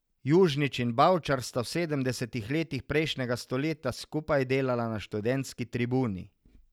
Južnič in Bavčar sta v sedemdesetih letih prejšnjega stoletja skupaj delala na študentski Tribuni.